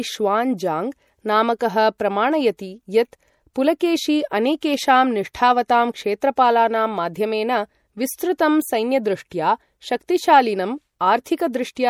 ष़्वान् ज़ाङ्ग् नामकः प्रमाणयति यत् पुलकेशी अनेकेषां निष्ठावतां क्षेत्रपालानां माध्यमेन विस्तृतं, सैन्यदृष्ट्या शक्तिशालिनं, आर्थिकदृष्ट्या